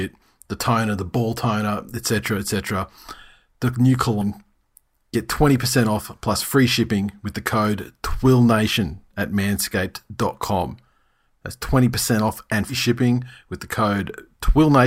the toner, the ball toner, etc., etc. The new cologne. Get 20% off plus free shipping with the code TWILNATION at manscaped.com. That's 20% off and shipping with the code TWILNATION,